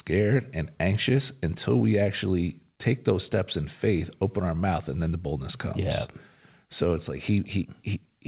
scared and anxious until we actually take those steps in faith, open our mouth, and then the boldness comes. Yeah. So it's like he, he, he